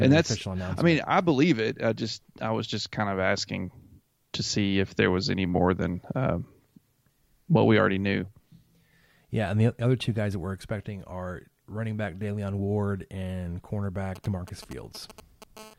been and an official announcement. I mean, I believe it. I just I was just kind of asking to see if there was any more than um, what we already knew. Yeah, and the other two guys that we're expecting are running back Da'Leon Ward and cornerback DaMarcus Fields.